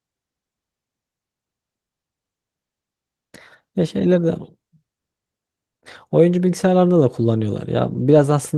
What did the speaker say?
Ya şeyler de Oyuncu bilgisayarlarda da kullanıyorlar ya. Biraz aslında